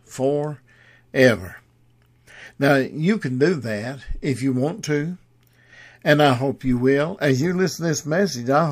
forever. Now, you can do that if you want to and I hope you will. As you listen to this message, I